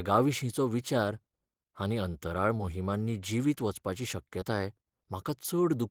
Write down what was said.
त्यागाविशींचो विचार आनी अंतराळ मोहिमांनी जिवीत वचपाची शक्यताय म्हाका चड